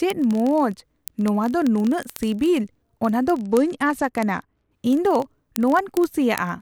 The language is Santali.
ᱪᱮᱫ ᱢᱚᱡ ! ᱱᱚᱣᱟ ᱫᱚ ᱱᱩᱱᱟᱹᱜ ᱥᱤᱵᱤᱞ, ᱚᱱᱟ ᱫᱚ ᱵᱟᱹᱧ ᱟᱥ ᱟᱠᱟᱱᱟ ᱾ ᱤᱧ ᱫᱚ ᱱᱚᱣᱟᱧ ᱠᱩᱥᱤᱭᱟᱜᱼᱟ